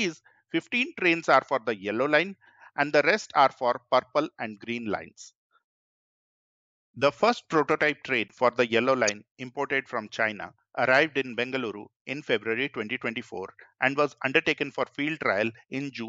these, 15 trains are for the yellow line and the rest are for purple and green lines. The first prototype train for the yellow line imported from China arrived in Bengaluru in February 2024 and was undertaken for field trial in June